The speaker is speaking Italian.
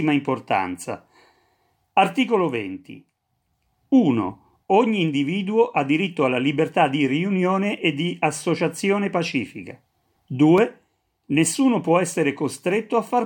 importanza. Articolo 20. 1. Ogni individuo ha diritto alla libertà di riunione e di associazione pacifica. 2. Nessuno può essere costretto a far